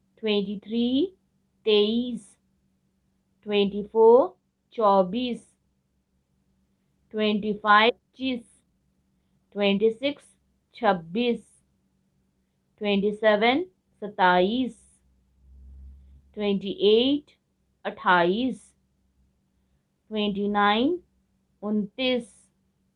twenty three तेईस twenty four चौबीस twenty five पच्चीस ट्वेंटी सिक्स छब्बीस ट्वेंटी सेवन सत्ताईस ट्वेंटी एट अट्ठाईस ट्वेंटी नाइन उनतीस